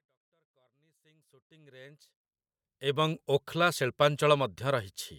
Doctor Karni Singh shooting range ଏବଂ ଓଖ୍‌ଲା ଶିଳ୍ପାଞ୍ଚଳ ମଧ୍ୟ ରହିଛି ।